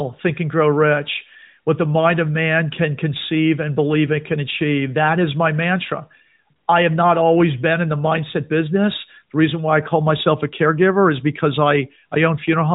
Think and Grow Rich. What the mind of man can conceive and believe it can achieve. That is my mantra. I have not always been in the mindset business. The reason why I call myself a caregiver is because I, I own funeral